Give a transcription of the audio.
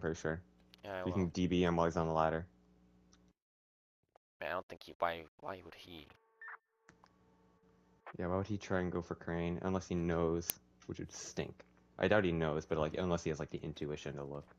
pretty sure. Yeah, I you will. can DB him while he's on the ladder. Man, I don't think he, why, why would he? Yeah, why would he try and go for Crane? Unless he knows, which would stink. I doubt he knows, but like, unless he has like the intuition to look.